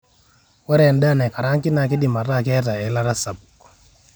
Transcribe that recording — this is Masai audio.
ore endaa naikaraangi naa keidip ataa keet eilata sapuk